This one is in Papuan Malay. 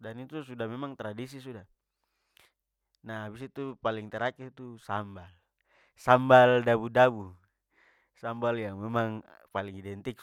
dan itu sudah memang tradisi sudah. Nah habis itu, paling terakhir itu, sambal. Sambal dabu-dabu, sambal yang memang paling identik